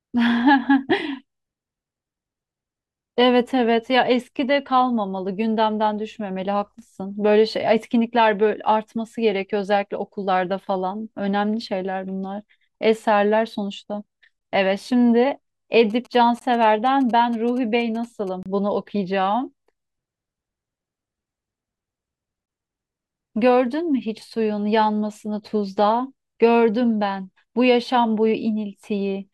Evet evet ya eskide kalmamalı gündemden düşmemeli haklısın. Böyle şey etkinlikler böyle artması gerekiyor özellikle okullarda falan. Önemli şeyler bunlar. Eserler sonuçta. Evet şimdi Edip Cansever'den Ben Ruhi Bey Nasılım bunu okuyacağım. Gördün mü hiç suyun yanmasını tuzda? Gördüm ben bu yaşam boyu iniltiyi.